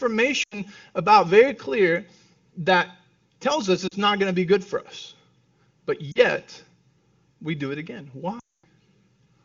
information about very clear that tells us it's not going to be good for us, but yet we do it again? Why?